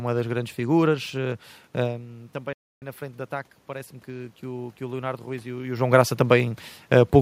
uma das grandes figuras. Eh, hum, também na frente de ataque, parece-me que, que, o, que o Leonardo Ruiz e o, e o João Graça também uh, pouco